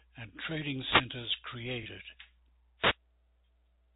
and trading centers created.